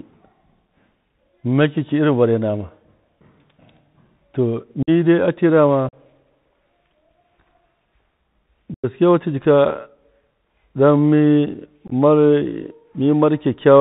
makgaki lrin nima to midaia trilama gaskiya watil dilka don mi mar kyakkgawa